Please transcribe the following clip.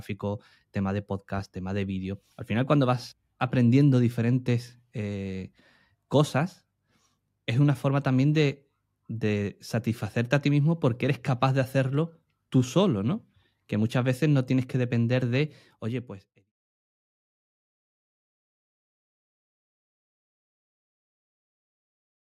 gráfico, tema de podcast, tema de vídeo. Al final, cuando vas aprendiendo diferentes cosas, es una forma también de, satisfacerte a ti mismo porque eres capaz de hacerlo tú solo, ¿no? Que muchas veces no tienes que depender de, oye, pues edítame esto o ayúdame con esto, ¿no? Totalmente, sí, sí, sí, sí. Estoy, de acuerdo con lo, con lo que dices.